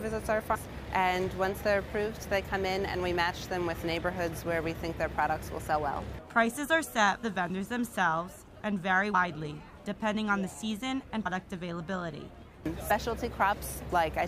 visits our farms and once they're approved, they come in and we match them with neighborhoods where we think their products will sell well. Prices are set the vendors themselves and vary widely depending on the season and product availability. Specialty crops, like I